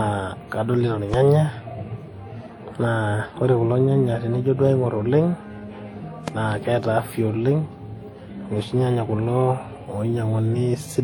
kadolita irnyanya naa ore kulo nyanya tenijo duo aingor oleng naa keeta afya oleng , iloshi lala kulo ainyianguni sidan